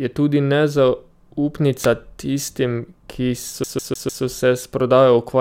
je tudi nezaupnica tistim, ki so se s prodajo